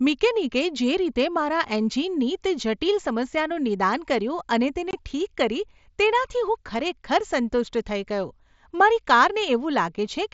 મિકેનિકે જે રીતે મારા એન્જિનની તે જટિલ સમસ્યાનું નિદાન કર્યું અને તેને ઠીક કરી, તેનાથી હું ખરેખર સંતુષ્ટ થઈ ગયો, મારી કારને એવું લાગે છે